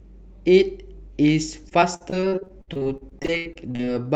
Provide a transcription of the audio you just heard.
IT IS faster to Take The